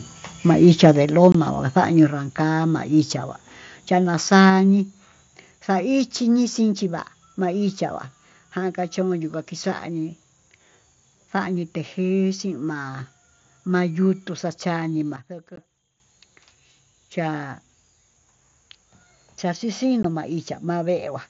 ma'a ichá nde lomá maxañii ranka'a ma'í ichá va'á cha'a ñaxañi xa'a ichiñi xinchí va'á maichá va'á njankachuni makixañí, fanitejexhí ma'a mayutuu xhaxanii maxuko'ó cha'a cahchi xhiño na'a ixha'a ma'a vee nguá